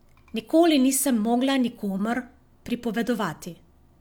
Nikoli nisem mogla nikomur pripovedovati.